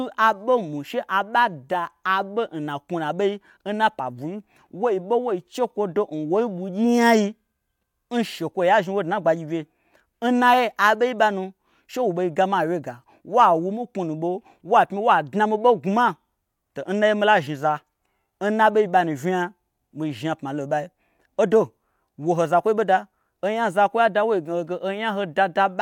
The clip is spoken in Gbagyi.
aɓo mwui she aɓada aɓo n na aknwunua bei n na apa bwui woi ɓe woi chekwodo n woin ɓugyii nyai n shekwoyia zhni wo dna n gbagyi bye. N naye aɓei n ɓanu she wo ɓei ga mi awyega woa wu mi knwunuaɓo wa pmi wa dnami ɓo n gnwuma to n naiye mila zhniza n na bei banu vnya mi zhni apmalo n ɓai. Odo woho zakwoi ɓoda o nya n zakwoida woi gna ho ge onya n ho dada